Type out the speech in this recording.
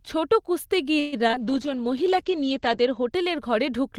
ছোট কুস্তিগীররা দুজন মহিলাকে নিয়ে তাদের হোটেলের ঘরে ঢুকল।